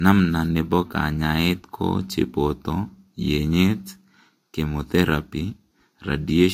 namna nebo kanyaet ko cheboto yenyet, chemotherapy, radiation